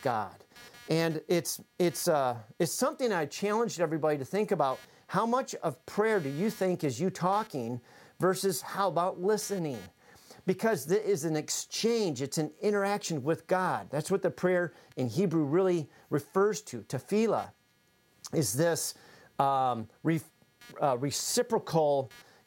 God. And it's, it's, uh, it's something I challenged everybody to think about. How much of prayer do you think is you talking versus how about listening? Because this is an exchange, it's an interaction with God. That's what the prayer in Hebrew really refers to. Tefillah is this um, re, uh, reciprocal